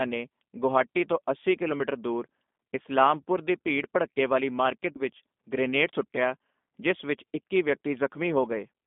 ਨੇ ਗੁਹਾਟੀ ਤੋਂ ਅੱਸੀ ਕਿਲੋਮੀਟਰ ਦੂਰ ਇਸਲਾਮਪੁਰ ਦੀ ਭੀੜ ਭੜੱਕੇ ਵਾਲੀ ਮਾਰਕੀਟ ਵਿੱਚ ਗ੍ਰਨੇਡ ਸੁੱਟਿਆ, ਜਿਸ ਵਿੱਚ ਇੱਕੀ ਵਿਅਕਤੀ ਜ਼ਖ਼ਮੀ ਹੋ ਗਏ।